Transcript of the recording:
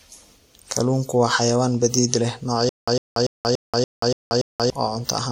Kalluunku waa xayawaan badeed leh noocyo oo cunto ahaan